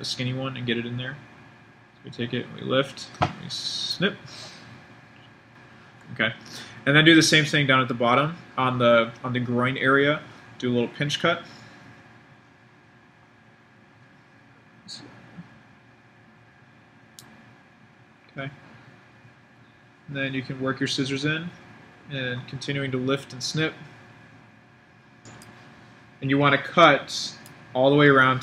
the skinny one and get it in there. We take it, we lift, we snip. Okay. And then do the same thing down at the bottom on the on the groin area. Do a little pinch cut. Okay. And then you can work your scissors in and continuing to lift and snip. And you want to cut all the way around